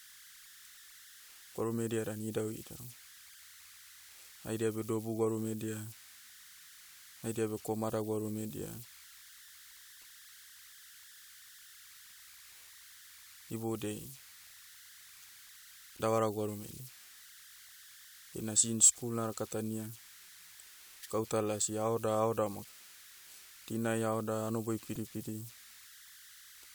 gwarumedia dan idauidau. Haidia beh dobu gwarumedia, haidia beh komada gwarumedia, iboudiai, davara gwarumedi. Ina since school narakatania, gauta lasi haoda haoda moka. Dinai haoda hanoboi pidipidi.